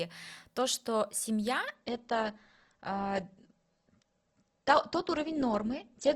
то, что семья — это тот уровень нормы, те